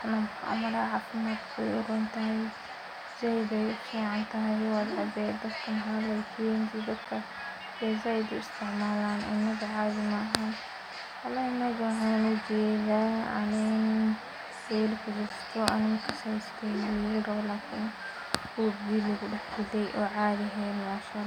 nah cafimaadka ayay uficantehe dadka ayaa zaid u istcimaalan cunada caadi maahan wlh meshan waxaa ujeda caleen eela kujirte aniga maaqano siduu yeeloi